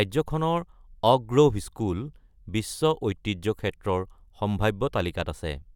ৰাজ্যখনৰ oak grove school বিশ্ব ঐতিহ্য ক্ষেত্ৰৰ সাম্ভাব্য তালিকাত আছে।